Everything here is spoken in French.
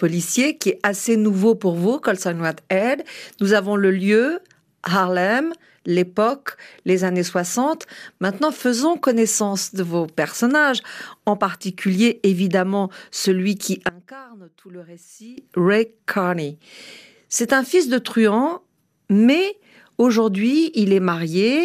policier, qui est assez nouveau pour vous, Colson Whitehead. Nous avons le lieu, Harlem, l'époque, les années 60. Maintenant, faisons connaissance de vos personnages, en particulier évidemment celui qui incarne tout le récit, Ray Carney. C'est un fils de truand, mais Aujourd'hui, il est marié,